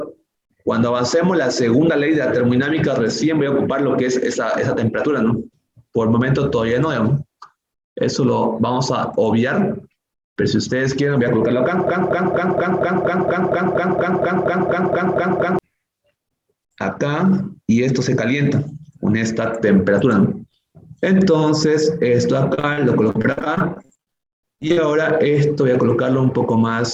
Cuando avancemos la segunda ley de la termodinámica recién voy a ocupar lo que es esa, temperatura, ¿no? Por el momento todavía no, Eso lo vamos a obviar, pero si ustedes quieren voy a colocarlo acá. acá y esto se calienta con esta temperatura. Entonces, esto acá lo coloco por acá y ahora esto voy a colocarlo un poco más